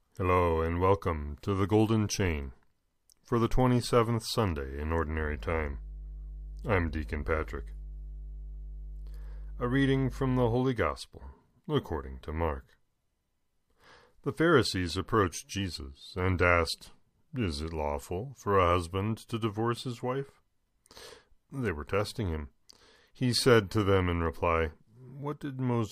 Hello and welcome to the Golden Chain for the 27th Sunday in Ordinary Time. I'm Deacon Patrick. A reading from the Holy Gospel according to Mark. The Pharisees approached Jesus and asked, Is it lawful for a husband to divorce his wife? They were testing him. He said to them in reply, What did Moses